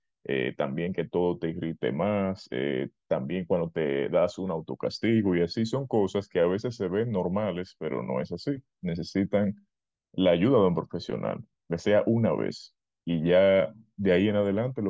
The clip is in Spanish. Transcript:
eh, también que todo te irrite más, eh, también cuando te das un autocastigo y así son cosas que a veces se ven normales, pero no es así, necesitan la ayuda de un profesional ya sea una vez. Y ya de ahí en adelante lo